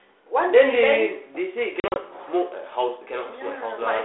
then they they say cannot smoke at house cannot smoke at house lah